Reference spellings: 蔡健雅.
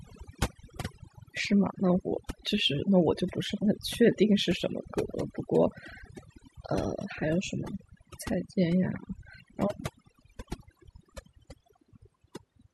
是吗？那我就是那我就不是很确定是什么歌了。不过，呃，还有什么蔡健雅，然后